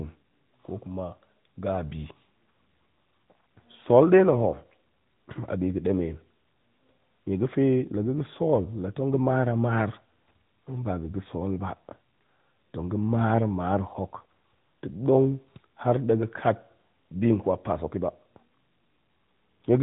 kokuma ga̱ a bi. sool nɗe na̱ ho, abi ga̱ ɗemen, nie ga̱fe la ga̱ ga̱ sool, la tong ga̱ maar a maar, nba ga̱ ga̱ sool ba, tong ga̱ maar- maar hok ta̱ ɗong har ɗe ga̱ kat bi nkwap pas hok i ba, nie